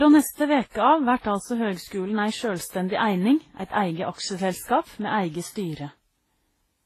Frå neste veke av vert altså høgskulen ei sjølvstendig eining , eit eige aksjeselskap med eige styre.